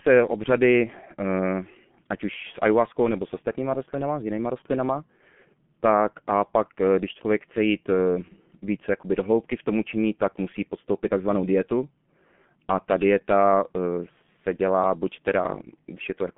se obřady, ať už s ayahuaskou nebo s ostatníma rostlinama, s jinýma rostlinama tak a pak, eh, když člověk chce jít eh, více jakoby do hloubky v tom učení, tak musí podstoupit takzvanou dietu. A ta dieta eh, se dělá buď teda, když je to jako